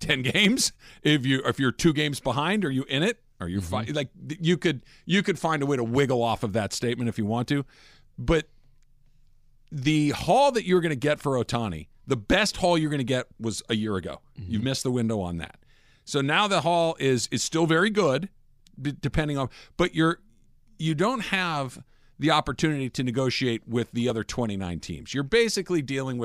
ten games. If you if you're two games behind, are you in it? or you're mm-hmm. fine. Like you could you could find a way to wiggle off of that statement if you want to, but the haul that you're going to get for Ohtani, the best haul you're going to get was a year ago. Mm-hmm. You missed the window on that. So now the haul is is still very good, d- depending on, but you're you don't have the opportunity to negotiate with the other 29 teams. You're basically dealing with